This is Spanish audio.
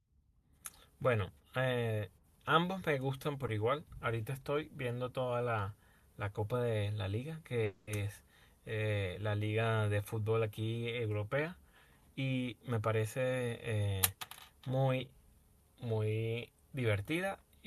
bueno, eh, ambos me gustan por igual. Ahorita estoy viendo toda la, la Copa de la Liga, que es eh, la liga de fútbol aquí europea, y me parece eh, muy muy divertida e